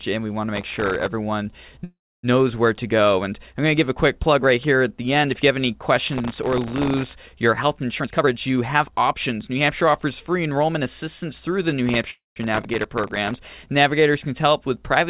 and we want to make sure everyone knows where to go. And I'm going to give a quick plug right here at the end. If you have any questions or lose your health insurance coverage, you have options. New Hampshire offers free enrollment assistance through the New Hampshire Navigator programs. Navigators can help with private